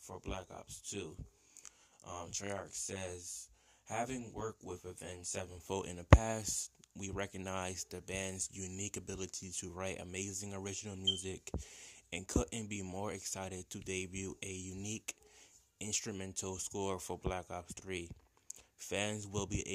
for Black Ops 2. Um, Treyarch says Having worked with Avenged Sevenfold in the past, we recognize the band's unique ability to write amazing original music and couldn't be more excited to debut a unique instrumental score for Black Ops 3. Fans will be